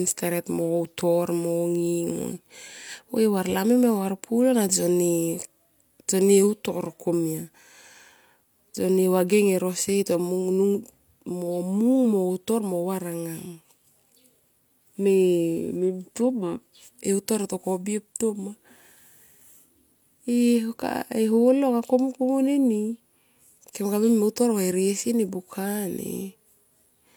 steret mo utor mo nging. Var lami mo varpulo son utor komia. Son ni vageng erosi. Song munh mo utor movar e ronga me mto ma e heutor ato kobie e pto ma. E holo anga komun, komun eni ke kame mungto e rosini buka ni,